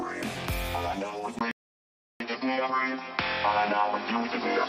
ring. All I know is we to need a ring. All I know is you to need